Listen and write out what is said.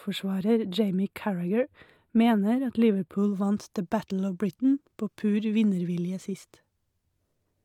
Jamie Carragher mener at Liverpool vant «The Battle of Britain» på pur vinnervilje sist.